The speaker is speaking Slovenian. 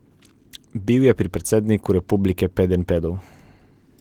Bil je pri predsedniku republike Pedenjpedov.